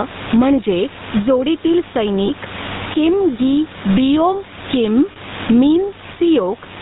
म्हणजे जोडीतील सैनिक Kim Gi Beom Kim Min Seok